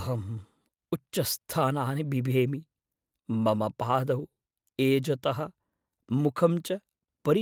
अहम् उच्चस्थानानि बिभेमि, मम पादौ एजतः, मुखं च